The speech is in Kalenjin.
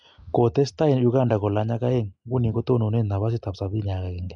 kotesta Uganda Kolany ak oeng nguni kotononen napasit ap 71.